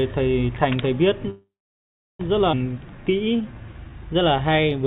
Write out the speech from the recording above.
thầy Thành thầy viết rất là um, kỹ rất là hay